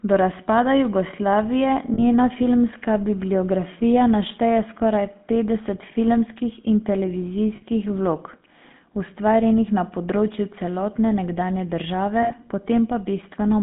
Do razpada Jugoslavije njena filmska bibliografija našteje skoraj petdeset filmskih in televizijskih vlog, ustvarjenih na področju celotne nekdanje države, potem pa bistveno